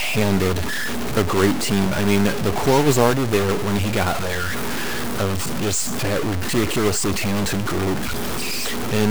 handed a great team. I mean, the core was already there when he got there of just that ridiculously talented group. And